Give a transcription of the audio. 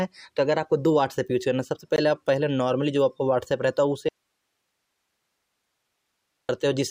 है तो अगर आपको दो व्हाट्सएप यूज़ करना सबसे पहले आप पहले नॉर्मली जो आपको व्हाट्सएप रहता है उसे करते हो जिस